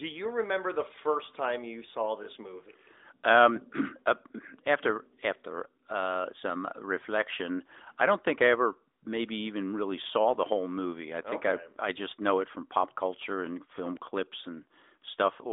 do you remember the first time you saw this movie? Um, uh, after after uh, some reflection, I don't think I ever maybe even really saw the whole movie. I think okay. I I just know it from pop culture and film clips and stuff.